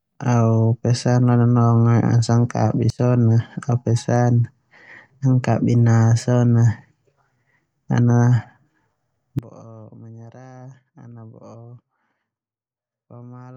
Au pesan lo au nonong a sanga kabi so na au pesan kabi na so na an bo'o menyerah, ana bo'o pemalas,